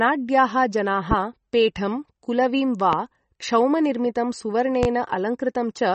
धनाढ्याः जनाः पेठं कुलवीं वा, क्षौमनिर्मितं सुवर्णेन अलङ्कृतं च